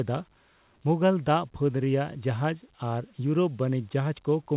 ᱞᱮᱫᱟ, ᱢᱩᱜᱷᱚᱞ ᱫᱟᱜ ᱯᱷᱟᱹᱫᱽ ᱨᱮᱭᱟᱜ ᱡᱟᱦᱟᱡᱽ ᱟᱨ ᱤᱭᱳᱨᱳᱯ ᱵᱟᱹᱱᱤᱡᱽ ᱡᱟᱦᱟᱡᱽ ᱠᱚ